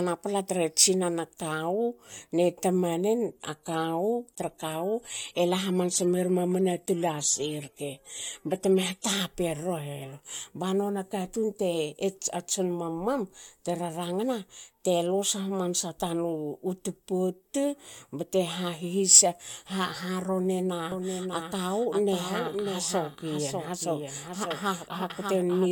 pla tre tsinana kawu ne tamanen a kawu tra kawu ela hamansa mer mamana tol a si rke bteme hataper ro helo. ba nona katun te a tson mam mam te rarangna te lus hamanasna tanu twu pot tu bte hahise bte haron ena kawu ena ha ha sokiyen hakotenin i